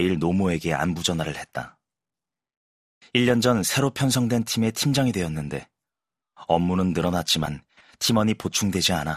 노모에게 안부 전화를 했다. 1년 전 새로 편성된 팀의 팀장이 되었는데 업무는 늘어났지만 팀원이 보충되지 않아